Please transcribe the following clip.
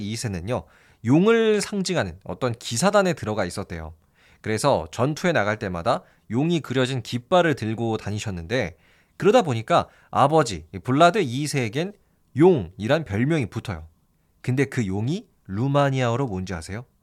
2세는요, 용을 상징하는 어떤 기사단에 들어가 있었대요. 그래서 전투에 나갈 때마다 용이 그려진 깃발을 들고 다니셨는데, 그러다 보니까 아버지, 블라드 2세에겐 용이란 별명이 붙어요. 근데 그 용이 루마니아어로 뭔지 아세요?